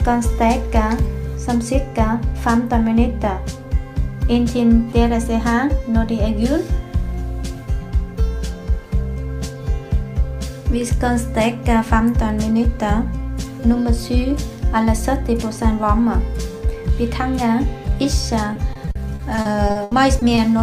kan steke som ca. 15 minutter inntil deres er her når de er gule. Vi skal steke 15 minutter. Nummer 7 eller 70 varme. Vi trenger ikke uh, eh, maismel når